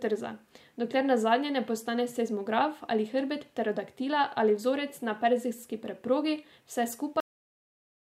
trza, dokler nazadnje ne postane seizmograf ali hrbet pterodaktila ali vzorec na perzijski preprogi, vse skupaj,